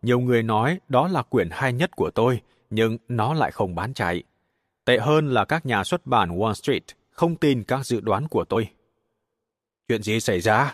nhiều người nói đó là quyền hay nhất của tôi, nhưng nó lại không bán chạy. Tệ hơn là các nhà xuất bản Wall Street không tin các dự đoán của tôi Chuyện gì xảy ra?